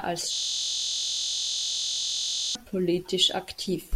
als politisch aktiv.